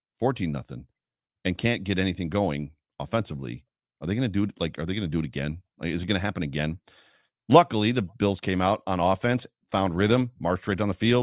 14 nothing, and can't get anything going offensively. Are they going to do it? Like, are they going to do it again? Like, is it going to happen again? Luckily, the Bills came out on offense, found rhythm, marched right down the field,